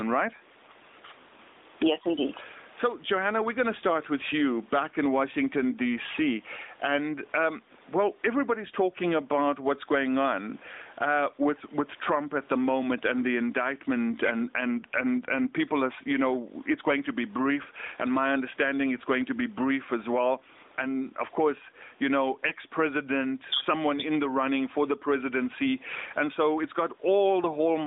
right? Yes, indeed. So, Johanna, we're going to start with you back in Washington, D.C. And, um, well, everybody's talking about what's going on uh, with with Trump at the moment and the indictment, and, and, and, and people, are, you know, it's going to be brief. And my understanding, it's going to be brief as well and of course, you know, ex president, someone in the running for the presidency. And so it's got all the hallmarks